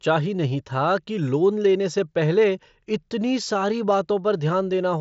ही नहीं था कि लोन लेने से पहले इतनी सारी बातों पर ध्यान देना